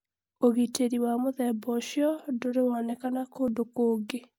ũgitĩri wa mũthemba ũcio ndurĩwoneka kũndũ kũngĩ